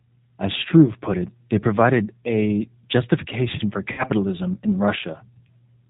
As Struve put it, they provided a "justification for capitalism" in Russia.